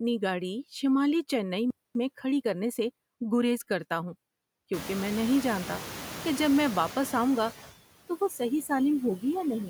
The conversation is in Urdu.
اپنی گاڑی شمالی چنئی میں کھڑی کرنے سے گریز کرتا ہوں کیونکہ میں نہیں جانتا کہ جب میں واپس آؤں گا تو وہ صحیح سالم ہوگی یا نہیں۔